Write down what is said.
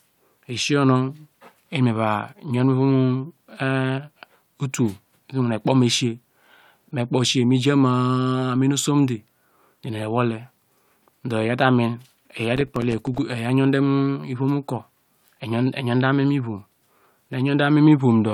esiyo nu ehimeva yonmu ivom mu utowo ekpo mesiye, me kposiye mi ju ma-̄ā amin osomde eni ewole do eyawte ipohye eko kote mu ivom oku, eyonde amin mu ivom, eyonde amin mu ivomdow,